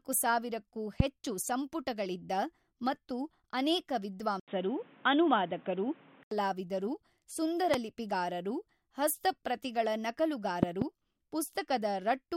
ಕ್ಕೂ ಹೆಚ್ಚು ಸಂಪುಟಗಳಿದ್ದ ಮತ್ತು ಅನೇಕ ವಿದ್ವಾಂಸರು, ಅನುವಾದಕರು, ಕಲಾವಿದರು, ಸುಂದರಲಿಪಿಗಾರರು, ಹಸ್ತಪ್ರತಿಗಳ ನಕಲುಗಾರರು, ಪುಸ್ತಕದ ರಟ್ಟು